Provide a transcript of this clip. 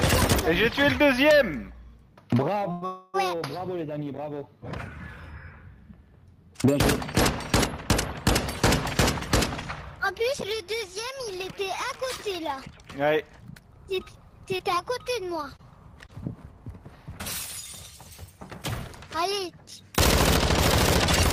Et j'ai tué le deuxième Bravo, bravo les amis, bravo. Bien joué. En plus, le deuxième, il était à côté là. Ouais. T'étais à côté de moi. Allez.